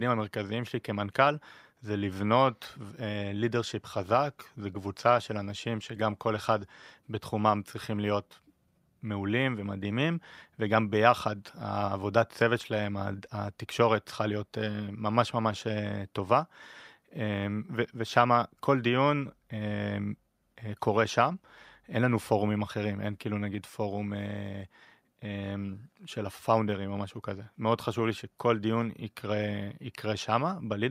המרכזיים שלי כמנכ"ל, זה לבנות לידרשיפ אה, חזק, זה קבוצה של אנשים שגם כל אחד בתחומם צריכים להיות מעולים ומדהימים, וגם ביחד העבודת צוות שלהם, התקשורת צריכה להיות אה, ממש ממש טובה, ושם כל דיון קורה שם. אין לנו פורומים אחרים, אין כאילו נגיד פורום אה, אה, של הפאונדרים או משהו כזה. מאוד חשוב לי שכל דיון יקרה, יקרה שמה,